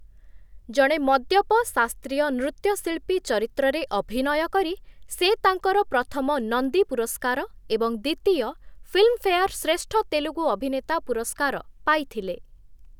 ଜଣେ ମଦ୍ୟପ ଶାସ୍ତ୍ରୀୟ ନୃତ୍ୟଶିଳ୍ପୀ ଚରିତ୍ରରେ ଅଭିନୟ କରି, ସେ ତାଙ୍କର ପ୍ରଥମ ନନ୍ଦୀ ପୁରସ୍କାର ଏବଂ ଦ୍ୱିତୀୟ ଫିଲ୍ମଫେୟାର ଶ୍ରେଷ୍ଠ ତେଲୁଗୁ ଅଭିନେତା ପୁରସ୍କାର ପାଇଥିଲେ ।